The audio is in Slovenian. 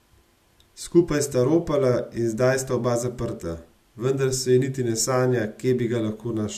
Skupaj sta ropala in zdaj sta oba zaprta, vendar se ji niti ne sanja, kje bi ga lahko